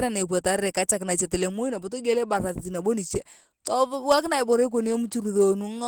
ne epuatarare kikachakinai nache tolem moi nabo nache togiel ibarasit iche tothubakinu ibore ikoni emuchurothonu